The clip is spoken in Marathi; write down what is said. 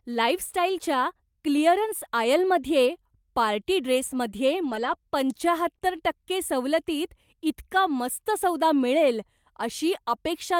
लाइफस्टाइलच्या क्लिअरन्स आयलमध्ये पार्टी ड्रेसमध्ये मला पंच्याहत्तर टक्के सवलतीत इतका मस्त सौदा मिळेल अशी अपेक्षा